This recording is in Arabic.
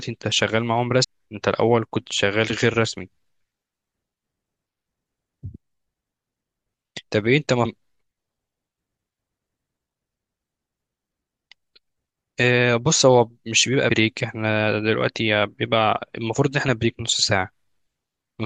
أنت شغال معاهم رسمي أنت الأول كنت شغال غير رسمي طب إيه أنت مف... آه، بص هو مش بيبقى بريك احنا دلوقتي بيبقى المفروض ان احنا بريك نص ساعة